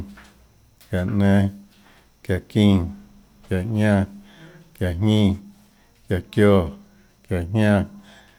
çiáhå nen, çiáhå çínã, çiáhå ñánã, çiáhå jñínã, çiáhå çioè, çiáhå jñánã,